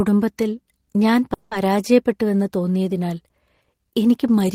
കുടുംബത്തിൽ ഞാന്‍ പരാജയപ്പെട്ടുവെന്ന് തോന്നിയതിനാൽ എനിക്ക്